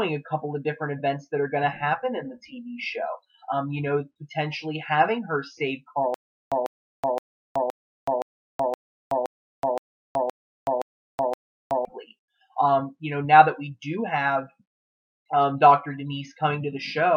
a couple of different events that are going to happen in the TV show. Um, you know, potentially having her save Carl's likely. Um, you know, now that we do have um, Dr. Denise coming to the show,